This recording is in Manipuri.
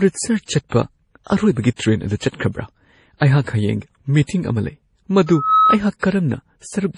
ꯑꯃꯔꯤꯠꯁꯔ ꯆꯠꯄ ꯑꯔꯣꯏꯕꯒꯤ ꯇ꯭ꯔꯦꯟ ꯑꯗꯨ ꯆꯠꯈ꯭ꯔꯕ꯭ꯔꯥ? ꯑꯩꯍꯥꯛ ꯍꯌꯦꯡ ꯃꯤꯇꯤꯡ ꯑꯃ ꯂꯩ, ꯃꯗꯨ ꯑꯩꯍꯥꯛ ꯀꯔꯝꯅ ꯁꯔꯨꯛ